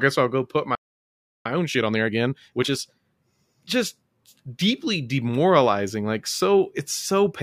guess I'll go put my own shit on there again, which is just deeply demoralizing. Like, so it's so